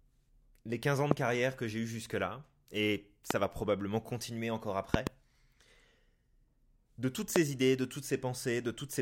les 15 ans de carrière que j'ai eu jusque-là, et ça va probablement continuer encore après, de toutes ces idées, de toutes ces pensées, de tous ces